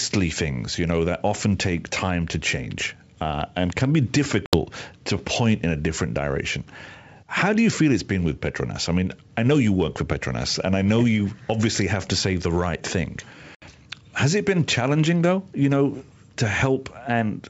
beastly things, you know, that often take time to change uh, and can be difficult to point in a different direction. How do you feel it's been with Petronas? I mean, I know you work for Petronas and I know you obviously have to say the right thing. Has it been challenging, though, you know, to help and